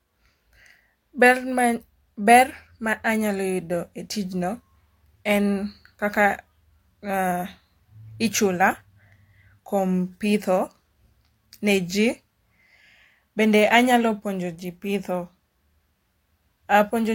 ber ber ma anyalo yudo e tijno en kaka ichula kuom pitho ne ji bende anyalo puonjo ji pitho apuonjo